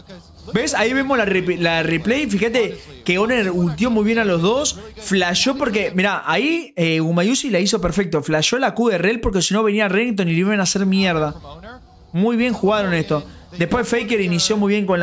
¿Ves? Ahí vemos la, replay. Fíjate que Oner ultió muy bien a los dos. Flashó porque, mira ahí eh, Umayusi la hizo perfecto. Flashó la Q de Rel porque si no venía Renekton y le iban a hacer mierda. Muy bien jugaron esto. Después Faker inició muy bien con